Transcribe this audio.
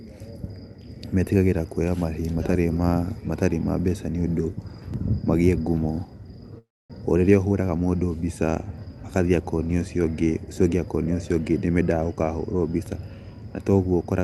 metĩkagĩra kwoya marĩhi matarĩ ma mbeca nĩ ũndũ magĩe ngumo. Rĩrĩa ũhũraga mũndũ mbica, agathiĩ akonia ũcio ũngĩ. Ũcio ũngĩ akonia ũcio ũngĩ nĩ mendaga gũkahũrwo mbica. Na togwo ũkoraga